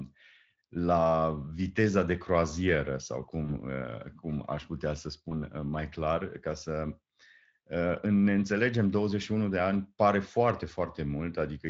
la viteza de croazieră sau cum, uh, cum aș putea să spun mai clar, ca să Uh, în Ne înțelegem 21 de ani pare foarte, foarte mult, adică